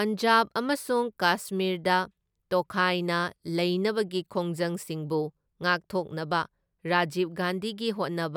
ꯄꯟꯖꯥꯕ ꯑꯃꯁꯨꯡ ꯀꯥꯁꯃꯤꯔꯗ ꯇꯣꯈꯥꯏꯅ ꯂꯩꯅꯕꯒꯤ ꯈꯣꯡꯖꯪꯁꯤꯡꯕꯨ ꯉꯥꯛꯊꯣꯛꯅꯕ ꯔꯥꯖꯤꯕ ꯒꯥꯟꯙꯤꯒꯤ ꯍꯣꯠꯅꯕ